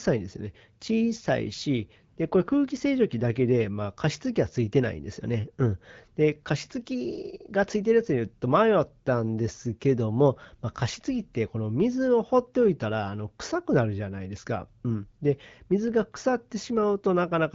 さいんですよね。小さいし、で、これ空気清浄機だけで、まあ、加湿器はついてないんですよね。うん。で、加湿器がついてるやつに言うと迷ったんですけども、まあ、加湿器ってこの水を放っておいたら、あの、臭くなるじゃないですか。うん、で水が腐ってしまうとなかな